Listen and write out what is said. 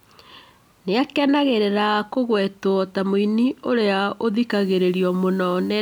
Nĩakenagĩrĩra kũgwetwo ta mũini ũrĩa ũthikagĩrĩrio mũno